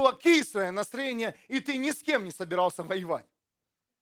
было кислое настроение, и ты ни с кем не собирался воевать.